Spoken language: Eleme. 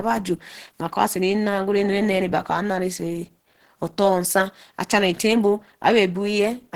yaba we-juu we aa kɔɔ a si-ri si na oguri ɛnu re nee ba kɔ anaah so otor nsa a-ja-ri te-ebo sa be ɛbuuyi